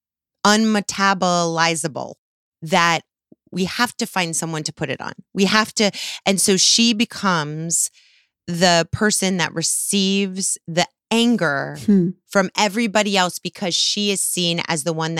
unmetabolizable that we have to find someone to put it on. We have to. And so she becomes the person that receives the anger hmm. from everybody else because she is seen as the one